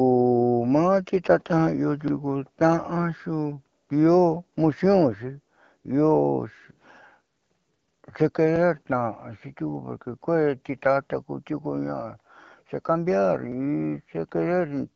maa titata ja io tiuku tna'a jiaa io mocionxi io xe querertna'axi tiuku kuee titata kuti ko ña xe cambiar in xe quererta'axi